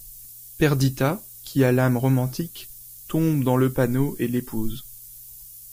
Perdita, qui a l’âme romantique, tombe dans le panneau et l’épouse.